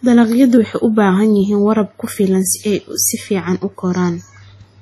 Dalagyadu waxay u baahan yihiin waraab ku filan si ay si fiican u koraan.